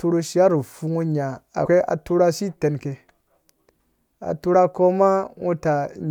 atorho ashiya nu fu kpurha nya akwei atorha sitenke atorha kɔ ma ngo ta